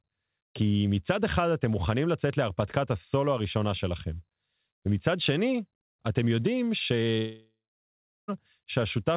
כי מצד אחד אתם מוכנים לצאת להרפתקת הסולו הראשונה שלכם, ומצד שני, אתם יודעים שיכול שהשותף